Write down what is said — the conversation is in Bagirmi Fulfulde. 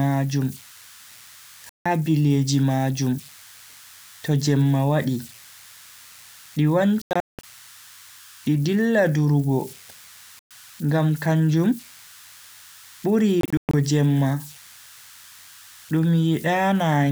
majum ha bileeji majum to jemma wadi di wancha di dilla durugo, ngam kanjum buri yidugo jemma dum yida nange